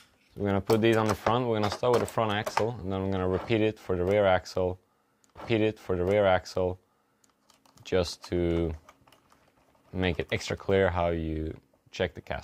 we're gonna put these on the front. We're gonna start with the front axle and then I'm gonna repeat it for the rear axle just to make it extra clear how you check the caster.